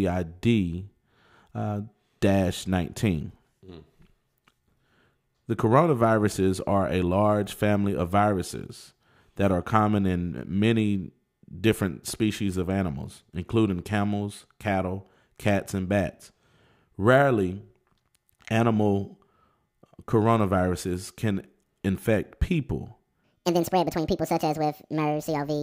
COVID uh, dash 19. Mm. The coronaviruses are a large family of viruses that are common in many different species of animals, including camels, cattle, cats, and bats. Rarely, animal coronaviruses can infect people and then spread between people, such as with MERS, COV,